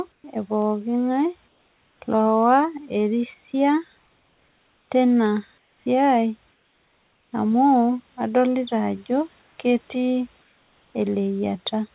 epokinga'e lowa ersiha tena siai amu adolita ajo ketii eleyiata